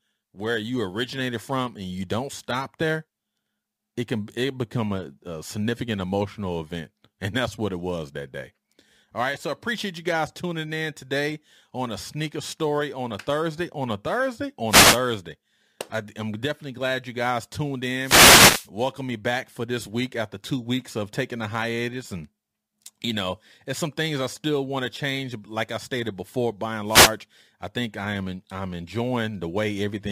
where you originated from and you don't stop there, it can it become a, a significant emotional event and that's what it was that day. All right. So appreciate you guys tuning in today on a sneaker story on a Thursday, on a Thursday, on a Thursday. I, am definitely glad you guys tuned in. Welcome me back for this week after two weeks of taking a hiatus and you know, there's some things I still want to change. Like I stated before, by and large, I think I am in, I'm enjoying the way everything